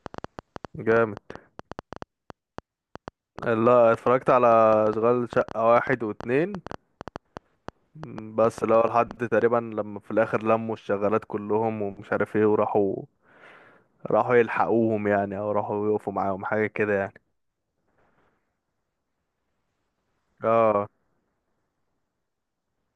جامد لا اتفرجت على اشغال شقة واحد واتنين م، بس لو لحد تقريبا لما في الاخر لموا الشغالات كلهم ومش عارف ايه وراحوا راحوا يلحقوهم يعني او راحوا يقفوا معاهم حاجة كده يعني اه